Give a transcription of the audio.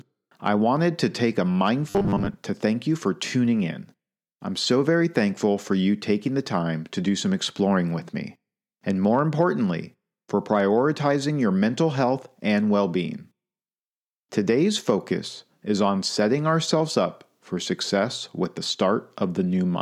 I wanted to take a mindful moment to thank you for tuning in. I'm so very thankful for you taking the time to do some exploring with me, and more importantly, for prioritizing your mental health and well being. Today's focus is on setting ourselves up for success with the start of the new